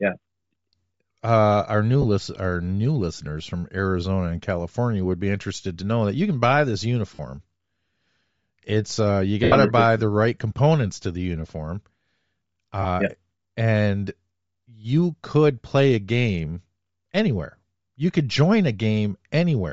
yeah, uh, our new list, our new listeners from Arizona and California would be interested to know that you can buy this uniform. It's uh, you got to buy the right components to the uniform, uh, and you could play a game anywhere. You could join a game anywhere